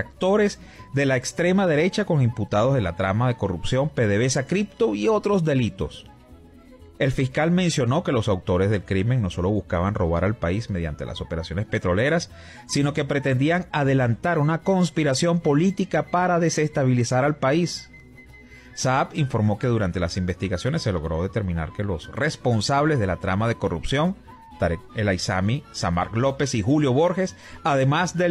actores de la extrema derecha con imputados de la trama de corrupción, PDVSA, cripto y otros delitos. El fiscal mencionó que los autores del crimen no solo buscaban robar al país mediante las operaciones petroleras, sino que pretendían adelantar una conspiración política para desestabilizar al país. Saab informó que durante las investigaciones se logró determinar que los responsables de la trama de corrupción Tarek El Aizami, Samar López y Julio Borges, además de